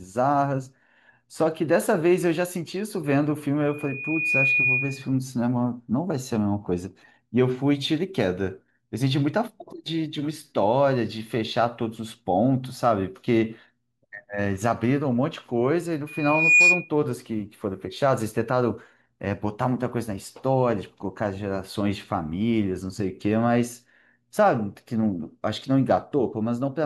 bizarras. Só que dessa vez eu já senti isso vendo o filme. aí Eu falei, putz, acho que eu vou ver esse filme no cinema. Não vai ser a mesma coisa. E eu fui tiro e queda. Eu senti muita falta de, de uma história, de fechar todos os pontos, sabe? Porque. É, Eles abriram um monte de coisa e no final não foram todas que, que foram fechadas. Eles tentaram é, botar muita coisa na história, tipo, colocar gerações de famílias, não sei o quê, mas sabe, que não, acho que não engatou, pelo menos não pra